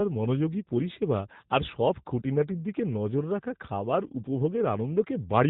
মনোযোগী পরিষেবা আর সব খুঁটিনাটির দিকে নজর রাখা খাবার উপভোগের আনন্দকে বাড়িয়ে